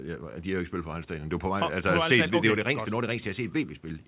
jeg, de har jo ikke spillet på Arsenal. Det var på vej, oh, altså, på set, okay, det, det var det ringeste, noget af det ringeste, jeg har set BB spille